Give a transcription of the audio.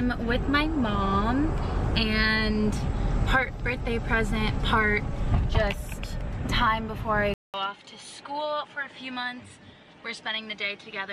with my mom and part birthday present, part just time before I go off to school for a few months. We're spending the day together